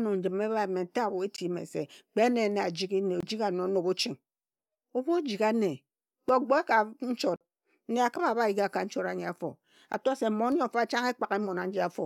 ano njim ebhae. Ojigha nne enob oching. Ebhu ojigha nne kpe ogbo e ka nchot nne akhibha abha yigiwa ka nchot anyi afo, a to se mmon yo fa chang ekpak mon anyo afo.